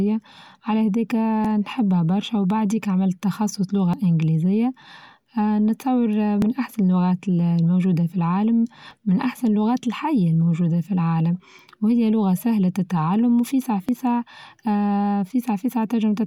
على هديكا آآ نحبها برشا وبعديك عملت تخصص لغة إنجليزية آآ نتصور من أحسن اللغات الموجودة في العالم من أحسن اللغات الحية الموجودة في العالم وهي لغة سهلة التعلم وفيسع فيسع آآ فيسع فيسع تنچم